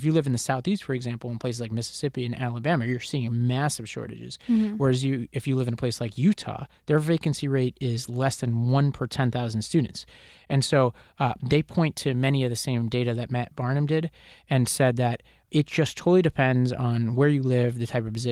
you live in the southeast, for example, in places like Mississippi and Alabama, you're seeing massive shortages. Mm-hmm. Whereas you, if you live in a place like Utah, their vacancy rate is less than one per ten thousand students. And so uh, they point to many of the same data that Matt Barnum did, and said that it just totally depends on where you live, the type of